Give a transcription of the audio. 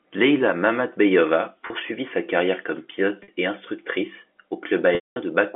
Leyla Mammadbeyova poursuivit sa carrière comme pilote et instructrice au club aérien de Bakou.